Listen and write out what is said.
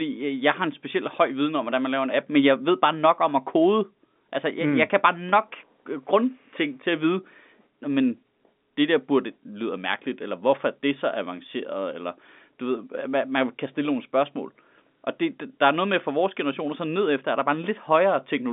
fordi øh, jeg har en speciel høj viden om, hvordan man laver en app, men jeg ved bare nok om at kode. Altså, jeg, mm. jeg kan bare nok øh, grundting til at vide, men det der burde lyde mærkeligt, eller hvorfor er det så avanceret, eller du ved, man, man kan stille nogle spørgsmål. Og det, der er noget med for vores generation, så ned efter er der bare en lidt højere